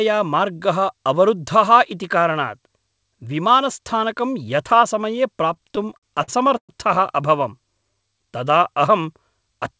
मार्गः अवरुद्धः इति कारणात् विमानस्थानकं यथासमये प्राप्तुम् असमर्थः अभवं तदा अहम्